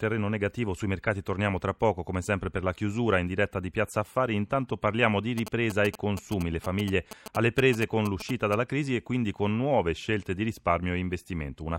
terreno negativo, sui mercati torniamo tra poco come sempre per la chiusura in diretta di Piazza Affari, intanto parliamo di ripresa e consumi, le famiglie alle prese con l'uscita dalla crisi e quindi con nuove scelte di risparmio e investimento, una